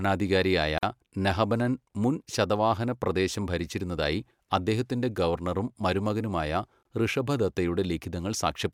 ഭരണാധികാരിയായ നഹപനൻ മുൻ ശതവാഹന പ്രദേശം ഭരിച്ചിരുന്നതായി അദ്ദേഹത്തിന്റെ ഗവർണറും മരുമകനുമായ ഋഷഭദത്തയുടെ ലിഖിതങ്ങൾ